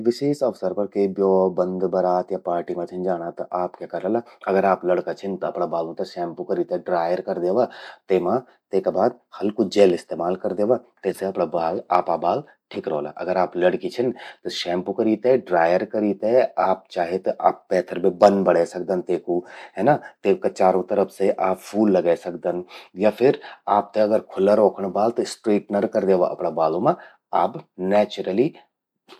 विशेष अवसर पर के ब्यो-बंद, बरात या पार्टि मां छिन जाणा त आप क्या करला? अगर आप लड़का छिन त अपरा बालूं ते शैंपू करी ते ड्रायर कर द्यवा। तेमा तेका बाद हल्कु जेल इस्तेमाल कर द्यवा। तेसे अपणा बाल, आपा बाल ठिक रौला। अगर आप लड़कि छिन, त शैंपू करि ते, ड्रायर करि ते आप चाहे त पैथर बे बन बणे सकदन तेकु, है ना। तेका चारों तरफ से फूल लगे सकदन। या फिर आपते खुल्ला रौखण अपरा बाल,. त स्ट्रेटनर कर द्यवा। आप चेचुरली